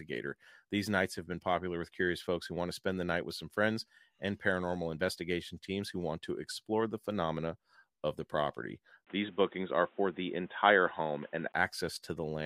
These nights have been popular with curious folks who want to spend the night with some friends and paranormal investigation teams who want to explore the phenomena of the property. These bookings are for the entire home and access to the land.